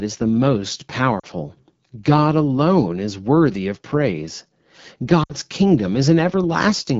is the most powerful. God alone is worthy of praise. God's kingdom is an everlasting